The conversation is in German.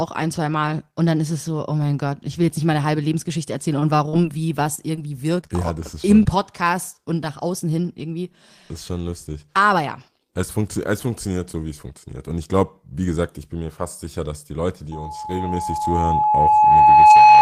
auch ein, zwei Mal. Und dann ist es so, oh mein Gott, ich will jetzt nicht meine halbe Lebensgeschichte erzählen und warum, wie, was irgendwie wirkt. Ja, das ist schon, im Podcast und nach außen hin irgendwie. Das ist schon lustig. Aber ja, es, funktio es funktioniert so, wie es funktioniert. Und ich glaube, wie gesagt, ich bin mir fast sicher, dass die Leute, die uns regelmäßig zuhören, auch eine gewisse Art von